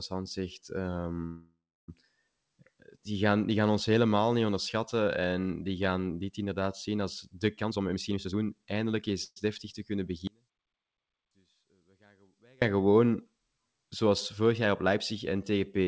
Hans zegt. Ehm, die, gaan, die gaan ons helemaal niet onderschatten. En die gaan dit inderdaad zien als de kans om eh, misschien hun seizoen eindelijk eens deftig te kunnen beginnen. gaan gewoon, zoals vorig jaar op Leipzig en tegen